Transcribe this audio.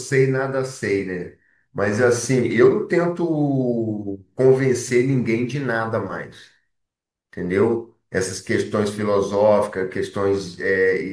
sei, nada sei, né? Mas assim, eu não tento convencer ninguém de nada mais. entendeu? Essas questões filosóficas, questões é,